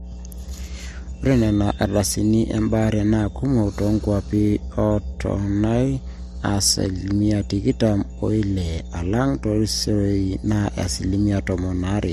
ore nena ardasini embaare naa kumok toonkuapi oontaoni aa asilimia tikitam oile alang tooseroi naa asilimia tomon aare